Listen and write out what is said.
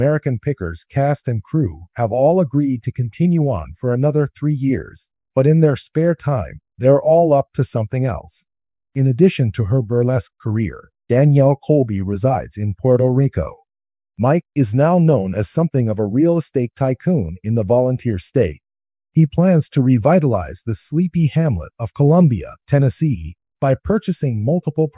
American Pickers cast and crew have all agreed to continue on for another three years, but in their spare time, they're all up to something else. In addition to her burlesque career, Danielle Colby resides in Puerto Rico. Mike is now known as something of a real estate tycoon in the volunteer state. He plans to revitalize the sleepy hamlet of Columbia, Tennessee, by purchasing multiple